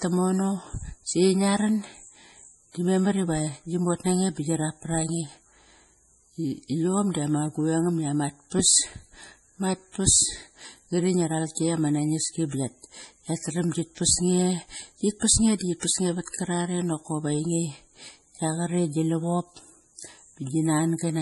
tomono si ngia rar di memar iva qi mot nange ba qi rap par ange. Iom dama guvengam amat pas mat pas qari ngia ral kiekt ama nangiski ba yataram git pas nge. Qit pas di qit pas nge vat karare nokop ainge gia qare gi lavop, ginan-gana.